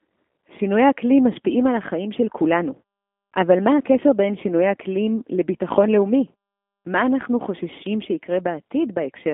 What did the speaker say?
שינויי אקלים משפיעים על החיים של כולנו. אבל מה הקשר בין שינויי אקלים לביטחון לאומי? מה אנחנו חוששים שיקרה בעתיד בהקשר